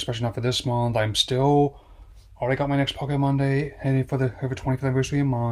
especially not for this month. I'm still already got my next Pocket Monday heading for the over 25th anniversary in